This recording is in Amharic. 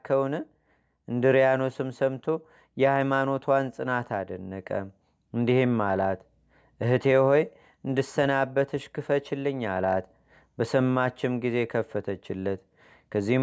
ካድከውን? እንድሪያኖስም ሰምቶ የሃይማኖቷን ጽናት አደነቀ። እንዲህም አላት፣ እህቴ ሆይ እንድሰናበትሽ ክፈችልኝ አላት። በሰማችም ጊዜ ከፈተችለት። ከዚህም